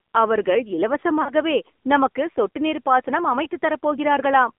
அவர்கள் இலவசமாகவே நமக்கு சொட்டு நீர் பாசனம் அமைத்துத் தர போகிறார்களாம்!